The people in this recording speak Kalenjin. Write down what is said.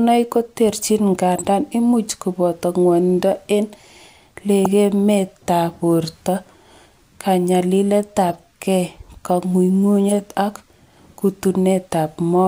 koterchin, ngandan imuch koboto ng'wonindo en lekemetab borto, kanyililetabgei, kang'ung'unet ak kutunetab